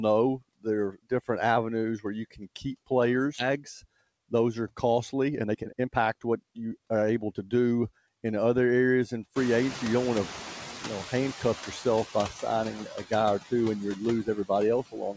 know there are different avenues where you can keep players tags those are costly and they can impact what you are able to do in other areas in free agency. You don't want to you know handcuff yourself by signing a guy or two and you lose everybody else along